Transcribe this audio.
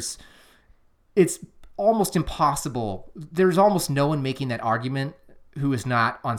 it's almost impossible. There's almost no one making that argument who is not on